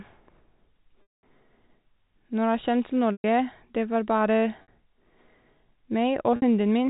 Når jeg kjem til Norge, det var bare meg og hunden min.